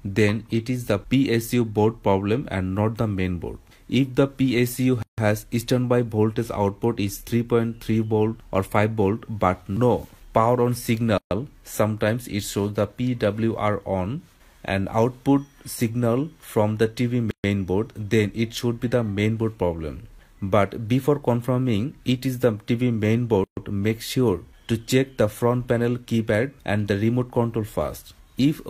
then it is the PSU board problem and not the main board. If the PSU has standby voltage output is 3.3 volt or 5 volt but no power on signal sometimes it shows the PWR on and output signal from the TV mainboard then it should be the mainboard problem but before confirming it is the TV mainboard make sure to check the front panel keypad and the remote control first if